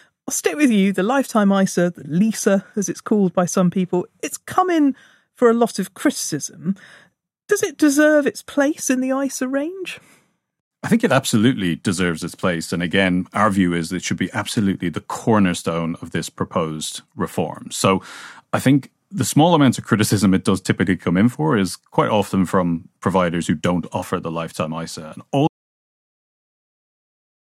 I'll stick with you. The Lifetime ISA, the LISA as it's called by some people, it's come in for a lot of criticism. Does it deserve its place in the ISA range? I think it absolutely deserves its place. And again, our view is that it should be absolutely the cornerstone of this proposed reform. So I think the small amounts of criticism it does typically come in for is quite often from providers who don't offer the lifetime ISA. And all